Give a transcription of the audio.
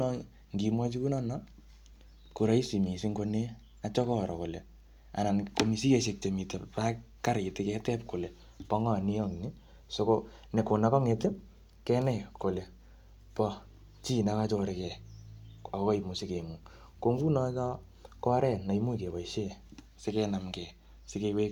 ngunon nimwachi kounon koraisi missing aitia koro kole misikisiek chemiten karit keteb kole bang'aa ni ak ni si nekang'et kenai kole ba chi nekachorgei Ako Kai musiget ng'ung, ko nguni ko oret neimuch kebaisien sikewek